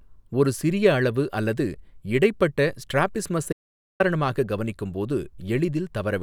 ஒரு சிறிய அளவு அல்லது இடைப்பட்ட ஸ்ட்ராபிஸ்மஸை சாதாரணமாக கவனிக்கும்போது எளிதில்